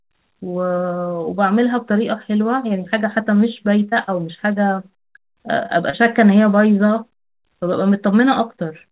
و- وبعملها بطريقة حلوة يعني حاجة حتى مش بايتة أو مش حاجة آه، أبقى شاكة إن هي بايظة فببقى مطمنة أكتر